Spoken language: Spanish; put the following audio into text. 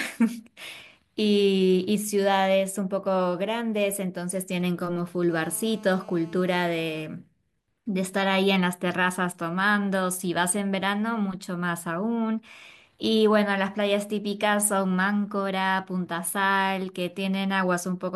y, y ciudades un poco grandes, entonces tienen como full barcitos, cultura de, de estar ahí en las terrazas tomando, si vas en verano, mucho más aún. Y bueno, las playas típicas son Máncora, Punta Sal, que tienen aguas un poco